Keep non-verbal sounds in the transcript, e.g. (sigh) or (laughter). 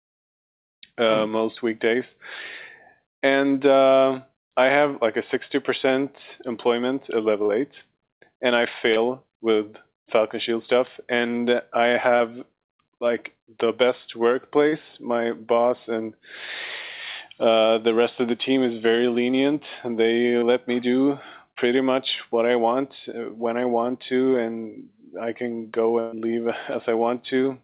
uh, mm. most weekdays and uh, i have like a 60% employment at level 8 and i fill with Falconshield stuff, and I have like the best workplace. My boss and uh, the rest of the team is very lenient, and they let me do pretty much what I want uh, when I want to, and I can go and leave (laughs) as I want to,